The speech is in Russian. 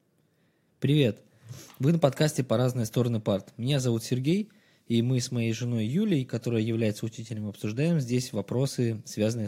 Привет! Вы на подкасте «По разные стороны парт». Меня зовут Сергей, и мы с моей женой Юлей, которая является учителем, обсуждаем здесь вопросы, связанные